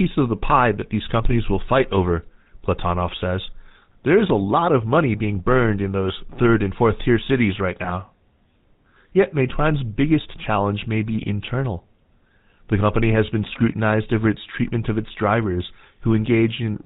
piece of the pie that these companies will fight over, Platonov says. There is a lot of money being burned in those third and fourth tier cities right now. Yet Meituan's biggest challenge may be internal. The company has been scrutinized over its treatment of its drivers, who engage in